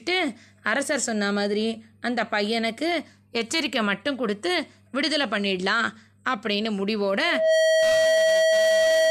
அரசர் சொன்ன மாதிரி அந்த பையனுக்கு எச்சரிக்கை மட்டும் கொடுத்து விடுதலை பண்ணிடலாம் அப்படின்னு முடிவோட காவலர்கள் துணையோட